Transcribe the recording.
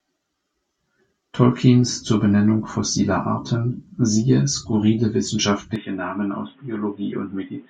Tolkiens zur Benennung fossiler Arten, siehe Skurrile wissenschaftliche Namen aus Biologie und